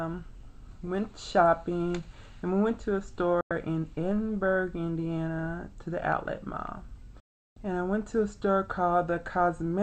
um, went shopping and we went to a store in Edinburgh, Indiana to the outlet mall. And I went to a store called the Cosmetic